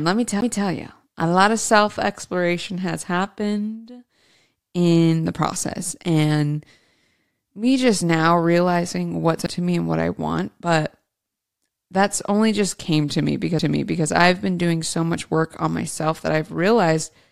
let me tell you, a lot of self exploration has happened in the process. And me just now realizing what's to me and what I want, but that's only just came to me because I've been doing so much work on myself that I've realized